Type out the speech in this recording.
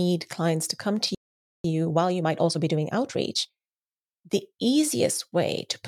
need clients to come to you while you might also be doing outreach, the easiest way to